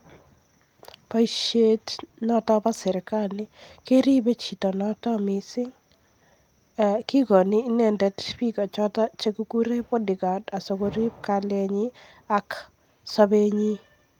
boisie notok bo serkali keribe chito noto missing kikoni bichotok kikuren bodyguard asikorib kalyenyin ak sobenyin